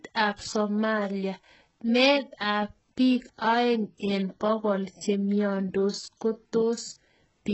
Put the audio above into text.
ap somalia, meet ap piik aeng' eng' pogol cheimyandos, ko toos